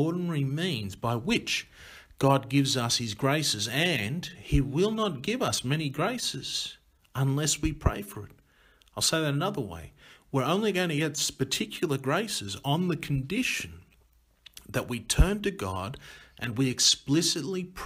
ordinary means by which God gives us His graces, and He will not give us many graces unless we pray for it. I'll say that another way. We're only going to get particular graces on the condition that we turn to God and we explicitly